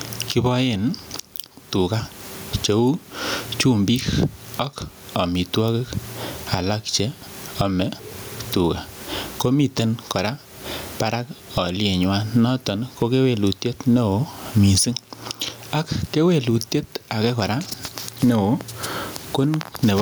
kiboen tuga cheu chumbik ak amitwogik alak Che Amee tuga komiten kora barak alyenywa noton ko kewelutiet neo mising ak kewelutiet ake kora neo ko